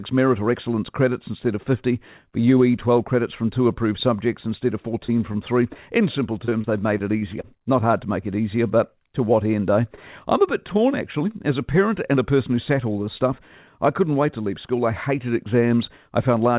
merit or excellence credits instead of 50, for UE 12 credits from two approved subjects instead of 14 from three. In simple terms, they've made it easier. Not hard to make it easier, but to what end, eh? I'm a bit torn, actually. As a parent and a person who sat all this stuff, I couldn't wait to leave school. I hated exams. I found large